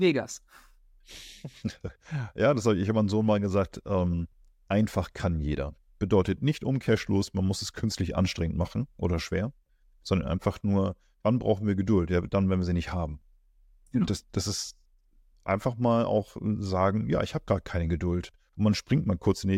Vegas. ja, das habe ich immer so mal gesagt. Ähm, einfach kann jeder. Bedeutet nicht umkehrschluss, man muss es künstlich anstrengend machen oder schwer, sondern einfach nur, wann brauchen wir Geduld? Ja, dann, wenn wir sie nicht haben. Genau. Das, das ist einfach mal auch äh, sagen, ja, ich habe gar keine Geduld. Und man springt mal kurz in die